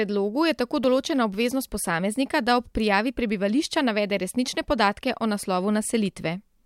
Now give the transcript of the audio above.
predlogu je tako določena obveznost posameznika, da ob prijavi prebivališča navede resnične podatke o naslovu naselitve.